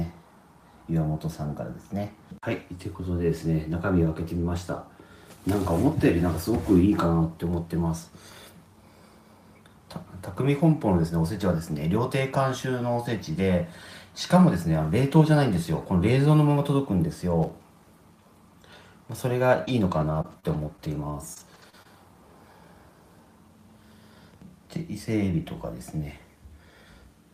岩本さんからですねはいということでですね中身を開けてみましたなんか思ったよりなんかすごくいいかなって思ってます匠本舗のですねおせちはですね料亭監修のおせちでしかもですね冷凍じゃないんですよこの冷蔵のまま届くんですよそれがいいのかなって思っていますで伊勢海老とかですね